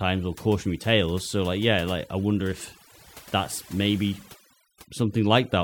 or cautionary tales. So like yeah, like I wonder if that's maybe something like that,